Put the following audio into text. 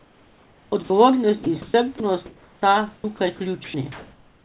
Odgovornost in strpnost sta tukaj ključni.